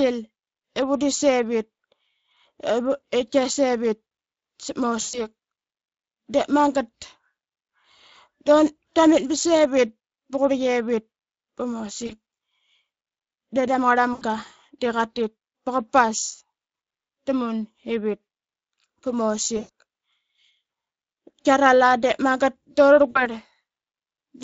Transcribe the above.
sil ip undit sevit ivu i qit sevit sap ma Dep magat do na qiamit ba sevit ba qurliqi vit pama osik. De da ma ngrl manga qatit ba qa pas tmun ivivt pama osik. Qi arala diip magat dura rlguirl